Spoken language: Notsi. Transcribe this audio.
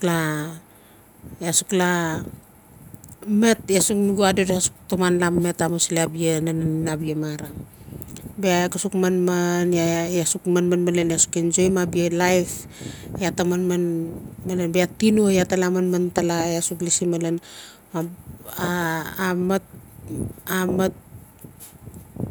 la iaa suk la met la sin nugu adodo met amusil abia nanan ina bia mara bia iaa ga suk manman iaa suk enjoyim abia life ta manman lan male bia tino iaa ta la manman tala iaa suk lasi malen a mat